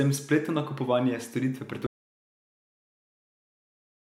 spletno nakupovanje, storitve pretočnega platformah.